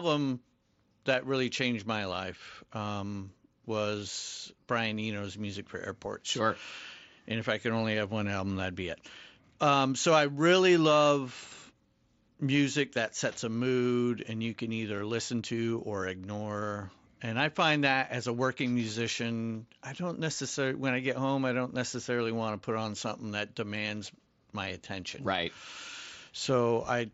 album that really changed my life um, was Brian Eno's music for airports. Sure. And if I could only have one album, that'd be it. Um, so I really love music that sets a mood and you can either listen to or ignore and I find that as a working musician, I don't necessarily, when I get home, I don't necessarily want to put on something that demands my attention. Right. So I,